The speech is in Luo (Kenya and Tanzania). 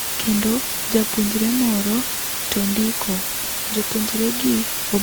kendo japuonjre moro to ndiko. Jopuonjregi